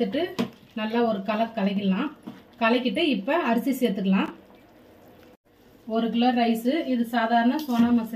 நல்லா ஒரு கலர் கலக்கிடலாம் கலக்கிட்டு இப்போ அரிசி சேர்த்துக்கலாம் ஒரு கிலோ ரைஸு இது சாதாரண சோனா மசூர்